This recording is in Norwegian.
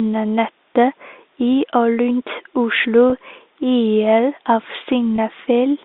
Jernbanenettet i og rundt Oslo yrer av signalfeil.